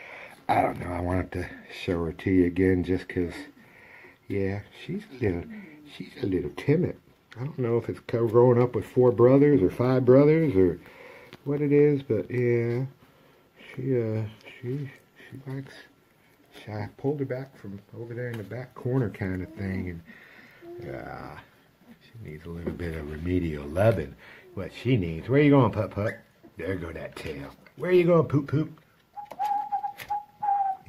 I don't know. I wanted to show her to you again just 'cause, yeah, she's a little, she's a little timid. I don't know if it's growing up with four brothers or five brothers or what it is, but yeah, she, uh, she, she likes, she, I pulled her back from over there in the back corner kind of thing, and, yeah. Uh, she needs a little bit of remedial loving. What she needs. Where you going, pup pup? There go that tail. Where you going, poop poop?